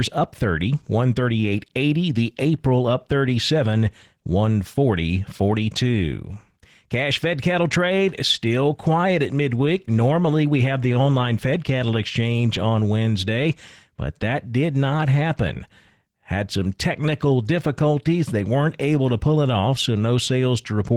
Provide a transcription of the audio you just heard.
up 30, 138.80. The April up 37, 140.42. Cash Fed cattle trade still quiet at midweek. Normally, we have the online Fed cattle exchange on Wednesday, but that did not happen had some technical difficulties. They weren't able to pull it off, so no sales to report